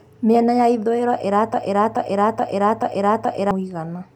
Miena ya ithũĩro ĩratanya mũigana